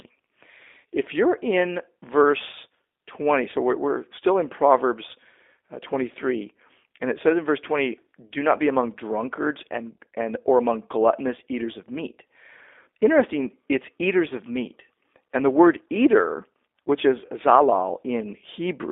If you're in verse 20, so we're, we're still in Proverbs uh, 23, and it says in verse 20, do not be among drunkards and, and or among gluttonous eaters of meat. Interesting, it's eaters of meat. And the word eater, which is zalal in Hebrew,